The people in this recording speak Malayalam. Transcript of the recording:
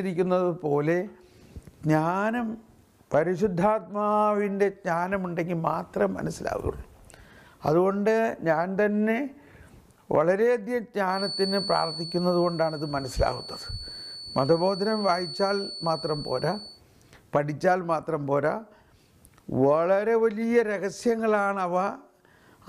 പറഞ്ഞിരിക്കുന്നത് പോലെ ജ്ഞാനം പരിശുദ്ധാത്മാവിൻ്റെ ജ്ഞാനമുണ്ടെങ്കിൽ മാത്രം മനസ്സിലാവുകയുള്ളൂ അതുകൊണ്ട് ഞാൻ തന്നെ വളരെയധികം ജ്ഞാനത്തിന് പ്രാർത്ഥിക്കുന്നത് കൊണ്ടാണ് ഇത് മനസ്സിലാവുന്നത് മതബോധനം വായിച്ചാൽ മാത്രം പോരാ പഠിച്ചാൽ മാത്രം പോരാ വളരെ വലിയ രഹസ്യങ്ങളാണവ